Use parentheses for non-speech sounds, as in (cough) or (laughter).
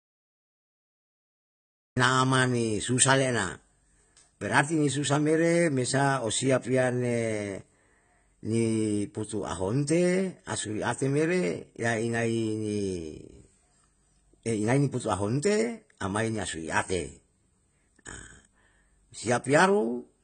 ina ama ne susah le'e na. Berarti ne susah me re mesa osiap yane ni putu ahonte asuri ate me re, yai ina ni, einai putu ahonte amai na suiate, (hesitation) siap yanu